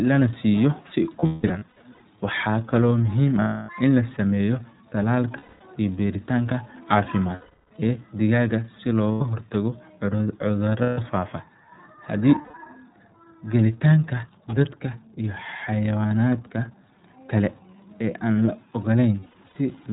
lana siyo si ku filan, waxaa kalo muhiim in talalka iyo beera leyda si dalaga loga hortago cudhurada fafo, si